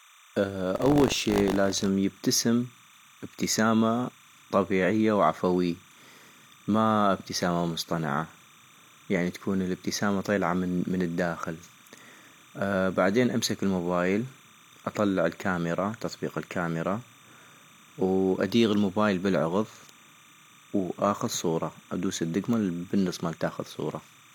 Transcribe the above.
أول شي لازم يبتسم ابتسامة طبيعية وعفويي، ما ابتسامة مصطنعة ، يعني تكون الابتسامة طيلعة من الداخل - بعدين امسك الموبايل ، اطلع الكاميرا تطبيق الكاميرا ، واديغ الموبايل بالعغض واخذ صورة، ادوس الدكمة البنص مال تاخذ صورة